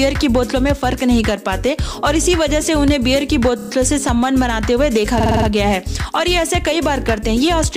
beer की बोतलों में फर्क नहीं कर पाते और इसी वजह से उन्हें बियर की बोतलों से सम्मान बनाते हुए देखा गया है और ये ऐसे कई बार करते हैं ये